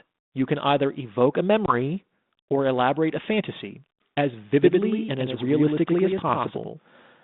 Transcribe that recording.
you can either evoke a memory or elaborate a fantasy as vividly and as realistically as possible